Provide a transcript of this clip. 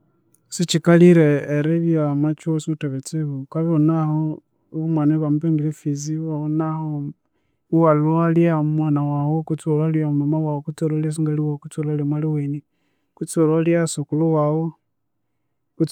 Sikyikalhire eribya omwekihugho siwuwithe ebitsibu, wukabya iwunahu omwana ibamubingira fees, iwawunahu iwalhwalya omwana wawu, kutsi iwalhwalya mama wawu, kutsi iwalhwalya sungali wawu, kutsi iwalhwalya mwali wenyu, kutsi iwalhwalya sukulhu wawu, kutsi